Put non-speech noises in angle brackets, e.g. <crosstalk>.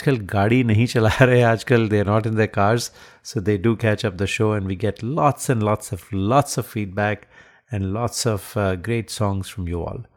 आजकल गाड़ी नहीं चला <laughs> रहे आजकल they are not in the cars so they do catch up the show and we get lots and lots of lots of feedback and lots of great songs from you all